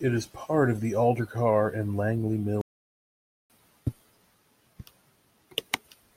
It is part of the Aldercar and Langley Mill